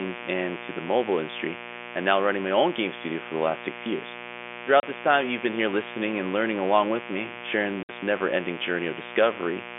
teams and to the mobile industry, and now running my own game studio for the last six years. Throughout this time, you've been here listening and learning along with me, sharing this never ending journey of discovery.